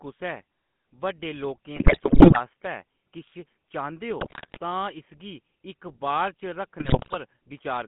कुसै बड्डे लोकें दे समूह् आस्तै किश चांह्‌‌‌दे हो, तां इसगी इक बार च रक्खने उप्पर बिचार